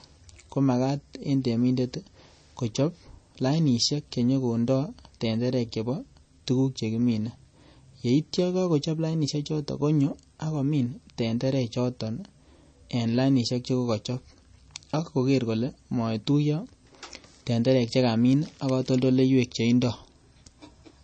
komakat en temindet kochop lainisiek chenyokondoo tenderek chepo tukuk chekimine yeityo kokochop lainishechoton konyo akomin tendere choto en lainishek chekokochop akoker kole motuiyo tenderek chekamin ak katoltoleiwek cheindoo.